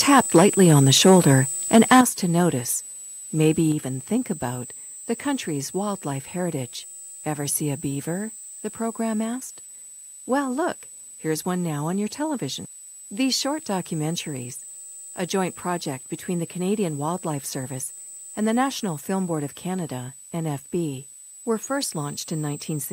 tapped lightly on the shoulder and asked to notice, maybe even think about, the country's wildlife heritage. Ever see a beaver? the program asked. Well, look, here's one now on your television. These short documentaries a joint project between the Canadian Wildlife Service and the National Film Board of Canada, NFB, were first launched in